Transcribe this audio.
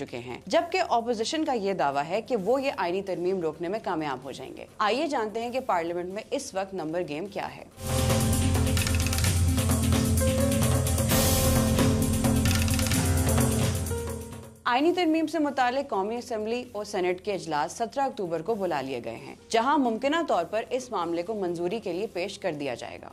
चुके हैं जबकि अपोजिशन का ये दावा है कि वो ये आइनी तरमीम रोकने में कामयाब हो जाएंगे आइए जानते हैं कि पार्लियामेंट में इस वक्त नंबर गेम क्या है आइनी तरमीम से मुताल कौमी असम्बली और सेनेट के अजलास सत्रह अक्टूबर को बुला लिए गए हैं जहाँ मुमकिन तौर पर इस मामले को मंजूरी के लिए पेश कर दिया जाएगा